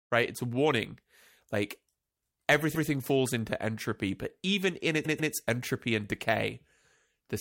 Right? It's a warning. Like everything falls into entropy, but even in its entropy and decay, the